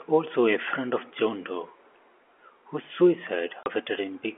also a friend of Jon Dough, whose suicide affected him big